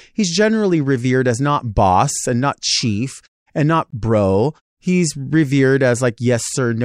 he's generally revered as not boss and not chief and not bro he's revered as like yes sir no